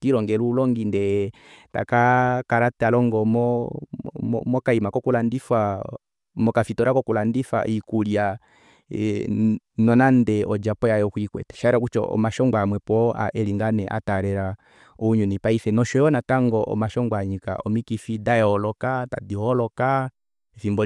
taka kala talongo ndee tekelihaluka talongo mokafitola kokulandifa oikulya nonande odjapo yaye okwiikwete oshayela kutya omashongo ngoo nee amwepo oo eli ataalela ounyuni paife noshoyo natango omashongo anyika omikifi dayooloka tadi holoka efimbo